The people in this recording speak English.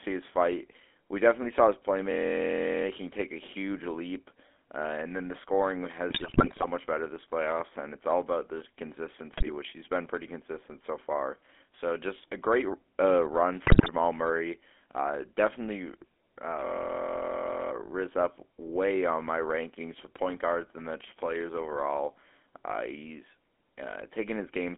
see his fight. We definitely saw his playmaking take a huge leap, uh, and then the scoring has just been so much better this playoffs, and it's all about the consistency, which he's been pretty consistent so far. So just a great uh, run from Jamal Murray. Uh, definitely uh, up way on my rankings for point guards and that's players overall. Uh, he's taken his game